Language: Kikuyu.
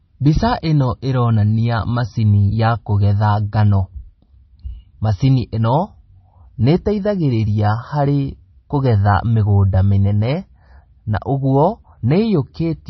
Mbica ĩno ĩronania macini ya kũgetha ngano. Macini ĩno nĩ ĩteithagĩrĩria harĩ kũgetha mĩgũnda mĩnene na ũguo nĩ ĩiyũkĩtio